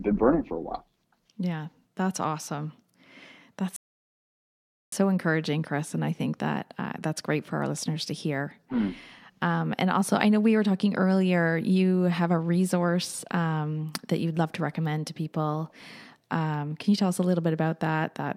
been burning for a while. Yeah, that's awesome. That's so encouraging, Chris, and I think that uh, that's great for our listeners to hear. Mm. Um, and also, I know we were talking earlier. You have a resource um, that you'd love to recommend to people. Um, can you tell us a little bit about that? That